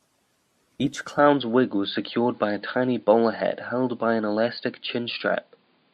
Each clown's wig was secured by a tiny bowler hat held by an elastic chin-strap.